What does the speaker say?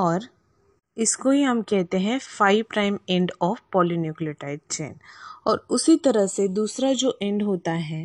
और इसको ही हम कहते हैं five prime end of polynucleotide chain और उसी तरह से दूसरा जो एंड होता है